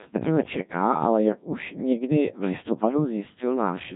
teprve čeká, ale jak už někdy v listopadu zjistil náš